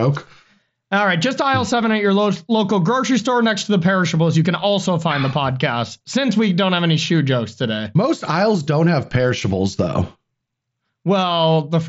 joke. All right, just aisle seven at your lo- local grocery store next to the perishables. You can also find the podcast since we don't have any shoe jokes today. Most aisles don't have perishables, though. Well, the